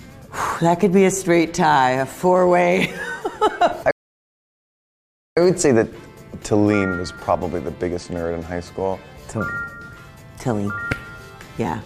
That could be a straight tie, a four-way. I would say that Talene was probably the biggest nerd in high school. Talene. Talene. Yeah.